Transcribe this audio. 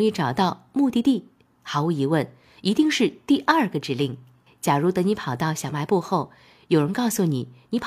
易找到目的地？毫无疑问。一定是第二个指令。假如等你跑到小卖部后，有人告诉你你跑